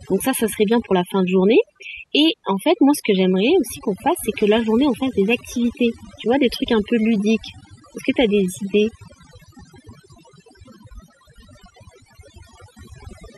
Donc ça, ça serait bien pour la fin de journée. Et en fait, moi, ce que j'aimerais aussi qu'on fasse, c'est que la journée, on fasse des activités, tu vois, des trucs un peu ludiques. Est-ce que tu as des idées?